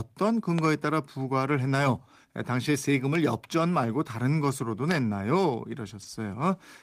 어떤 근거에 따라 부과를 했나요? 당시에 세금을 엽전 말고 다른 것으로도 냈나요? 이러셨어요.